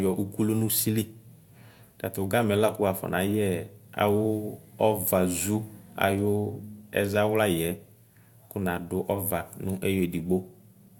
ʋkʋtʋ nʋ ʋsili tatʋ gamɛ lakʋ waʃɔnayɛ awʋ ɔvazʋ ayʋ ɛzawlayiɛ kʋnadʋ ɔva nʋ ɛyiedigbo